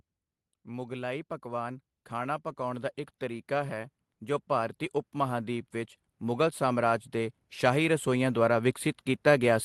ਮੁਗ਼ਲਾਈ ਪਕਵਾਨ ਖਾਣਾ ਪਕਾਉਣ ਦਾ ਇੱਕ ਤਰੀਕਾ ਹੈ ਜੋ ਭਾਰਤੀ ਉਪ ਮਹਾਂਦੀਪ ਵਿੱਚ ਮੁਗ਼ਲ ਸਾਮਰਾਜ ਦੇ ਸ਼ਾਹੀ ਰਸੋਈਆਂ ਦੁਆਰਾ ਵਿਕਸਤ ਕੀਤਾ ਗਿਆ